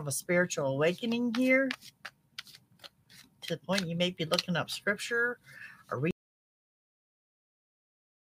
of a spiritual awakening here to the point you may be looking up scripture or yeah,